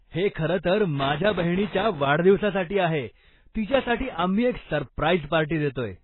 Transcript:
हे खरं तर माझ्या बहिणीच्या वाढदिवसासाठी आहे. तिच्यासाठी आम्ही एक सरप्राईज पार्टी देतोय.